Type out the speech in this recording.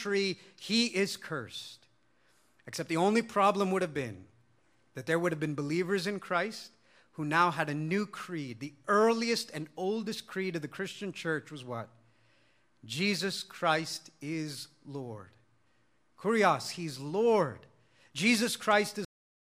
tree. He is cursed. Except the only problem would have been that there would have been believers in Christ who now had a new creed. The earliest and oldest creed of the Christian church was what? Jesus Christ is Lord. Kurios, he's Lord. Jesus Christ is